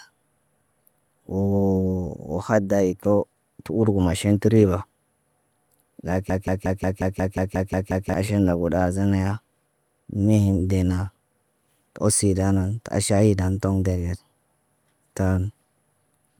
Woo khade yeko ta udugu maaʃin ti riba. Lakin aʃin labu ɗazin ya, mihim de na, to o sida nan tə ʃahadan toŋg deyel. Taan